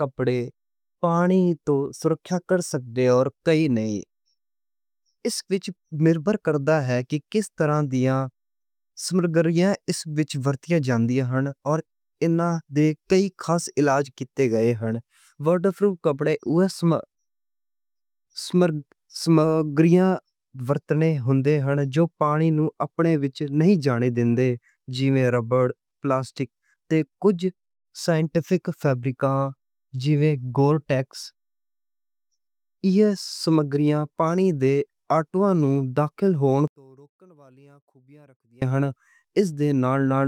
کپڑے پانی توں سُرکھیا کر سکدے نے تے کئی نئیں۔ تُو رہبَر کردا اے۔ کس طرح دیاں موڈرن ورتیاں جاندیاں نیں۔ جاندے اے اِنہاں دے کئی خاص علاج کیتے جاندے نیں۔ واٹر پروف کپڑے اُسی سماگریاں ورتنے ہُندے نیں۔ جو پانی نوں اپنے وِچ نئیں جان دین دے۔ جیویں ربڑ، پلاسٹک تے کُجھ سائینٹفک فیبرکس جیویں گور ٹیکس۔ ایہ سماگریاں پانی دے اندر نوں داخل ہون توں روکدیاں والیاں خوبیاں رکھدیاں نیں۔ اس دے نال نال